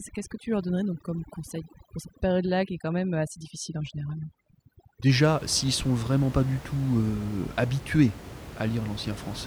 qu'est-ce que tu leur donnerais donc comme conseil pour cette période-là qui est quand même assez difficile en général Déjà, s'ils ne sont vraiment pas du tout euh, habitués à lire l'ancien français